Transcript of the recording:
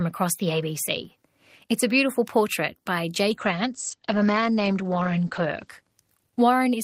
across the ABC. It's a beautiful portrait by Jay Krantz of a man named Warren Kirk. Warren is